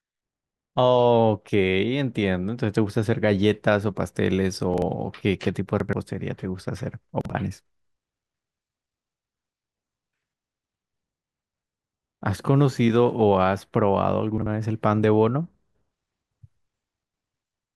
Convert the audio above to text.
Ok, entiendo. Entonces te gusta hacer galletas o pasteles o qué, qué tipo de repostería te gusta hacer o panes. ¿Has conocido o has probado alguna vez el pan de bono?